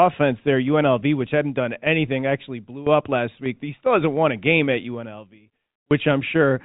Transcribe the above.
offense there, UNLV, which hadn't done anything, actually blew up last week. He still hasn't won a game at UNLV, which I'm sure